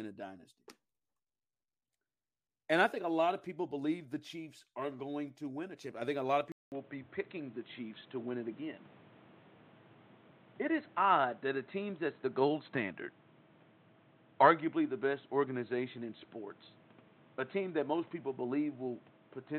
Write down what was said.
a dynasty. And I think a lot of people believe the Chiefs are going to win a chip. I think a lot of people will be picking the Chiefs to win it again it is odd that a team that's the gold standard, arguably the best organization in sports, a team that most people believe will